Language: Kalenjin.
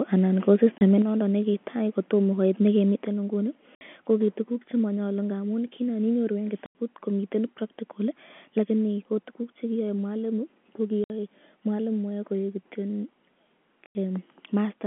anan ko sistemit nondon nekitai kotomo koit nekemiten inguni, ko ko tukuk chemanyalu ngamun kinan eng kitabut komiten practical ko tukuk chekikyae mwalimu ko kiyoe koek mastery